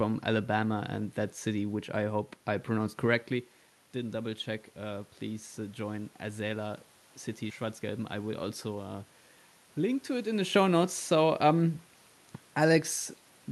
from Alabama and that city, which I hope I pronounced correctly. Didn't double check. Uh, please uh, join Azalea City Schwarzgelben. I will also uh, link to it in the show notes. So, um, Alex,